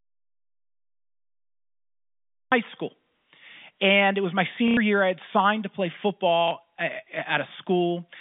high school, and it was my senior year. I had signed to play football at a school